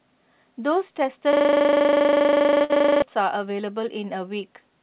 those tested results are available in A week